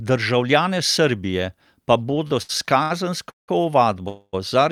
Državljane Srbije pa bodo s kazensko ovadbo